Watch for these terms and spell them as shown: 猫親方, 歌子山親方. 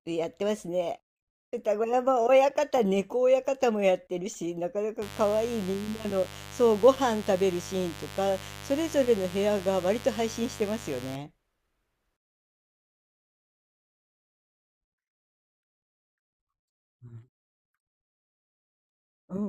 やってますね。歌子山親方、猫親方もやってるし、なかなか可愛いみんなの、そう、ご飯食べるシーンとか、それぞれの部屋が割と配信してますよね。うん。う